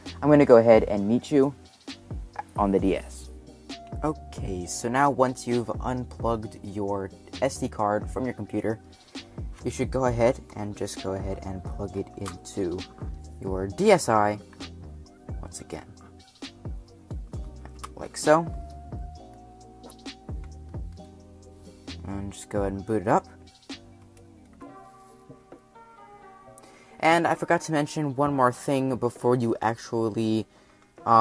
I'm going to go ahead and meet you on the DS. Okay, so now once you've unplugged your SD card from your computer, you should go ahead and just go ahead and plug it into your DSi once again. Like so. And just go ahead and boot it up. And I forgot to mention one more thing before you actually